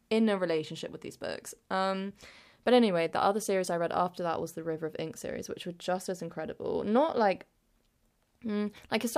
in a relationship with these books. Um but anyway, the other series I read after that was the River of Ink series, which were just as incredible. Not like Mm, like his